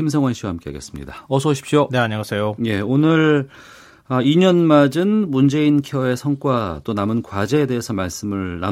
김성환 씨와 함께하겠습니다. 어서 오십시오. 네, 안녕하세요. 예, 오늘 2년 아, 맞은 문재인 케어의 성과 또 남은 과제에 대해서 말씀을